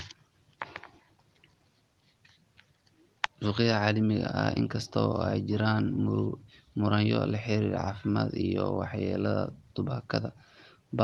suqyada calamiga haa inkasto aay jiran muranyo laxarira cafimad iyoh waxyelada tubakada